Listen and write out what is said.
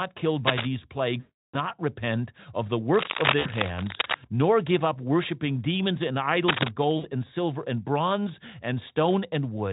not killed by these plagues not repent of the works of their hands, nor give up worshipping demons and idols of gold and silver and bronze and stone and wood,